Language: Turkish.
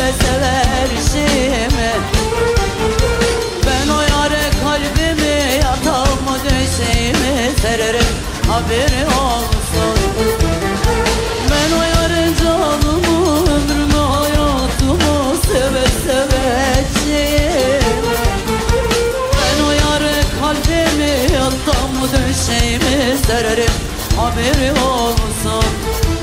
haberi olsun Ben o yarın canımı, ömrümü, hayatımı seve seveceğim Ben o yarı kalbimi, yattamı, döşeğimi sererim haberi olsun